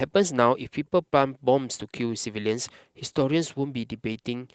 happens now if people plant bombs to kill civilians historians won't be debating